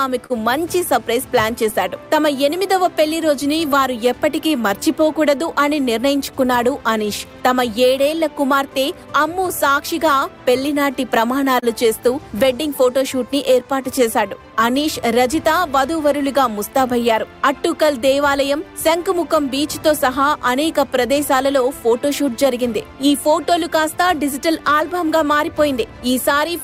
ఆమెకు మంచి surprise plan చేశాడు తమ ఎనిమిదవ పెళ్లి రోజుని వారు ఎప్పటికీ మర్చిపోకూడదు అని నిర్ణయించుకున్నాడు అనీష్ తమ ఏడేళ్ల కుమార్తె అమ్ము సాక్షిగా పెళ్లినాటి ప్రమాణాలు చేస్తూ వెడ్డింగ్ ఫోటోషూట్ ని ఏర్పాటు చేశాడు అనీష్ రజిత వధూవరులుగా ముస్తాబయ్యారు అట్టుకల్ దేవాలయం ప్రదేశం శంఖముఖం బీచ్ తో సహా అనేక ప్రదేశాలలో ఫోటోషూట్ జరిగింది ఈ ఫోటోలు కాస్త డిజిటల్ ఆల్బమ్ గా మారిపోయింది ఈసారి